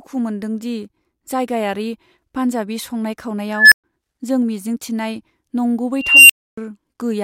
दुखु मोनदों दि जायगायारि पान्जाबि संनाय खावनायाव जों मिजिं थिनाय नंगुबै